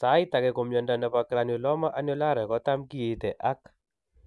Saiit age ko myondo nebo granuloma annulare kotam kiite ak